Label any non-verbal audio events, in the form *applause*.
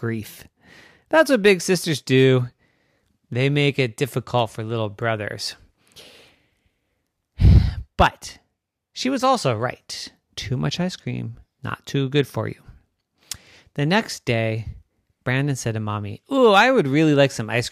grief. That's what big sisters do. They make it difficult for little brothers. *sighs* But she was also right. Too much ice cream, not too good for you. The next day, Brandon said to mommy, Ooh, I would really like some ice